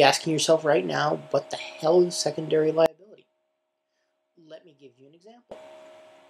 asking yourself right now, what the hell is secondary liability?